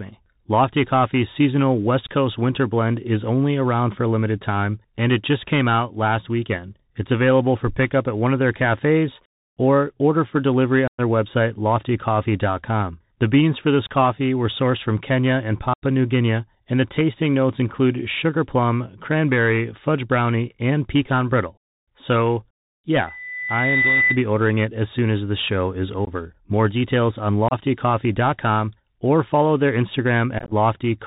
me. Lofty Coffee's seasonal West Coast winter blend is only around for a limited time, and it just came out last weekend. It's available for pickup at one of their cafes or order for delivery their website, loftycoffee.com. The beans for this coffee were sourced from Kenya and Papua New Guinea, and the tasting notes include sugar plum, cranberry, fudge brownie, and pecan brittle. So, yeah, I am going to be ordering it as soon as the show is over. More details on loftycoffee.com or follow their Instagram at